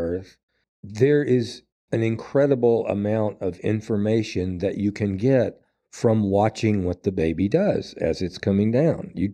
birth there is an incredible amount of information that you can get from watching what the baby does as it's coming down. You